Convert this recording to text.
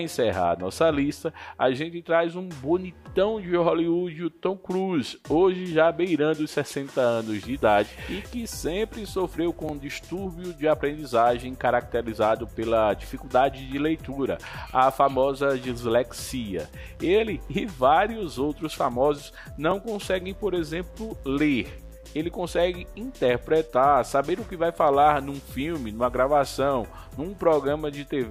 encerrar nossa lista, a gente traz um bonitão de Hollywood, o Tom Cruise, hoje já beirando os 60 anos de idade e que sempre sofreu com um distúrbio de aprendizagem caracterizado pela dificuldade de leitura, a famosa dislexia. Ele e vários outros famosos não conseguem, por exemplo, ler ele consegue interpretar, saber o que vai falar num filme, numa gravação, num programa de TV,